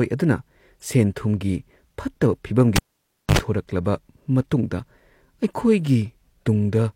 ꯑꯗꯨꯅ ꯁꯦꯟ-ꯊꯨꯝꯒꯤ ꯐꯠꯇꯕ ꯐꯤꯚꯝꯒꯤ ꯄꯨꯊꯣꯔꯛꯂꯕ ꯃꯇꯨꯡꯗ ꯑꯩꯈꯣꯏꯒꯤ ꯇꯨꯡꯗ